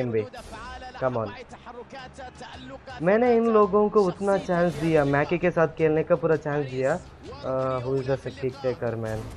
way come on मैंने इन लोगों को उतना चांस दिया मैके के साथ खेलने का पूरा चांस दिया हु इज दिक टेकर मैन